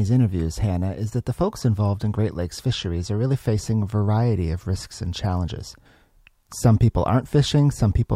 these interviews, Hannah, is that the folks involved in Great Lakes fisheries are really facing a variety of risks and challenges. Some people aren't fishing, some people